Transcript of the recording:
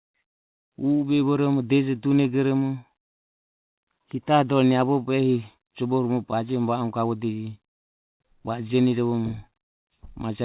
ruronegoromo deje dunegoromo rueroho hita dore niavobe jovoho rumobe rojomodoho gavodeje va o jeni romamugo majae